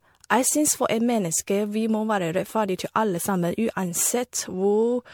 Jeg syns for en menneske vi må være rettferdig til alle sammen uansett hvor